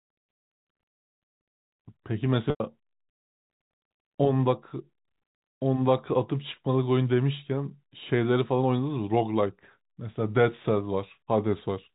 Peki mesela 10 dak 10 dakika atıp çıkmalık oyun demişken şeyleri falan oynadınız mı? Roguelike. Mesela Dead Cells var. Hades var.